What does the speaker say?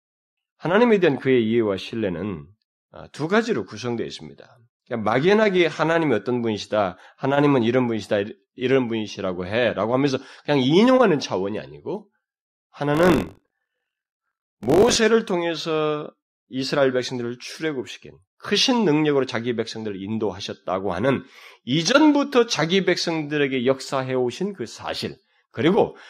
하나님에 대한 그의 이해와 신뢰는 아, 두 가지로 구성되어 있습니다. 그러니까 막연하게 하나님이 어떤 분이시다, 하나님은 이런 분이시다, 이런 분이시라고 해, 라고 하면서 그냥 인용하는 차원이 아니고, 하나는 모세를 통해서 이스라엘 백성들을 출애굽시킨 크신 능력으로 자기 백성들을 인도하셨다고 하는 이전부터 자기 백성들에게 역사해 오신 그 사실 그리고